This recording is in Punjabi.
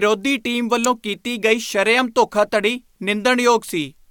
ਵਿਰੋਧੀ ਟੀਮ ਵੱਲੋਂ ਕੀਤੀ ਗਈ ਸ਼ਰੇਆਮ ਧੋਖਾਧੜੀ ਨਿੰਦਣਯੋਗ ਸੀ।